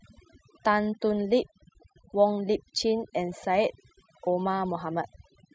Tan Thoon Lip Wong Lip Chin and Syed Omar Mohamed